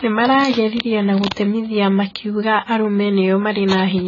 Nĩmaragĩrĩria na gũtemithia makiuga arũme nĩo mari na hinya